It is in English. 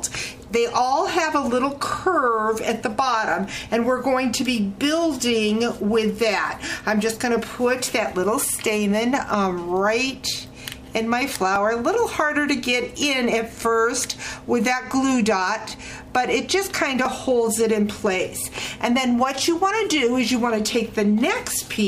they all have a little curve at the bottom and we're going to be building with that. I'm just gonna put that little stamen um, right in my flower. A little harder to get in at first with that glue dot, but it just kind of holds it in place. And then what you wanna do is you wanna take the next